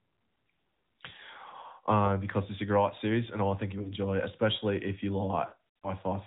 Uh, because it's a great series, and I think you enjoy it, especially if you like sci-fi